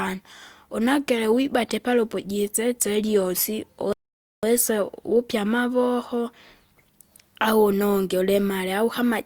unagele wibate pala upojisese ilyosi, uwese uvupya amavoko au unongi ulimale au kama